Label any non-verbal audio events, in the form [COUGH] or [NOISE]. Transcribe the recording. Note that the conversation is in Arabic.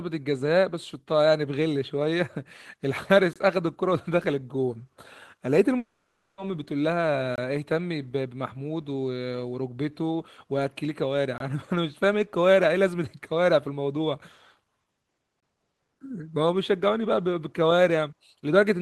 ضربة الجزاء بس شطها يعني بغل شوية [LAUGHS] الحارس اخد الكرة ودخل الجون لقيت امي بتقول لها اهتمي ب- بمحمود و... وركبته واكليه كوارع [LAUGHS] انا أنا مش فاهم ايه الكوارع ايه لازمة الكوارع في الموضوع ما هو بيشجعوني بقى ب- بالكوارع لدرجة